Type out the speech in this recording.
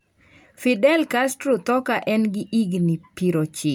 Fidel Castro tho ka en gi higni pirochiko